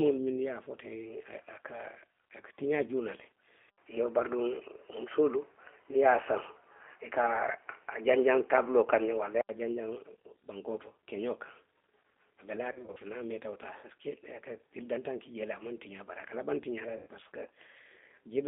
minnu i y a fo teŋ, i ka tiňaa juuna le. Iyoo bari duŋ, musoolu, niŋ i ye a saŋ. i ka a janjaŋ taabuloo le kaŋ ne walla i ye a jawjaŋ bankoo to, keňoo kaŋ. A be laariŋ wo to. Niŋ a meeta wo to a se ke, a ka tili dantaŋ ki jee le a maŋ tiňaa. bari, a ka labaŋ tiňaa la parisiko jee be